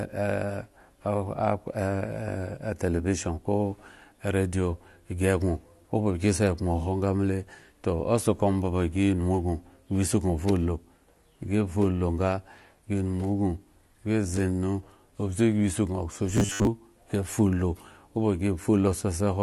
eee television ko aradio gigno wo ba si sai gno hwo ga me le to osa oze ombo ba si enugno nwo skun falu si falo sa yi enegno gi zenu obza si skun dzu kyukyuku gi efaalo owo ba yi falu tsotse eduwo